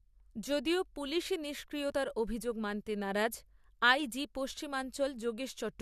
যদিও পুলিশি নিষ্ক্রিয়তার অভিযোগ মানতে নারাজ আই জি পশ্চিমাঞ্চল যোগেশ